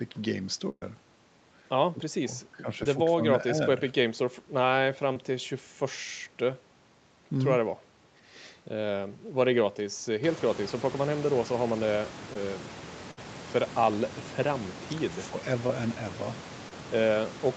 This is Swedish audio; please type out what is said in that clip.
Game Store här. Ja, precis. Det var gratis är. på Epic Games Store. Nej, fram till 21. Mm. Tror jag det var. Eh, var det gratis, helt gratis. Så plockar man hem det då så har man det eh, för all framtid. Forever and ever. Eh, och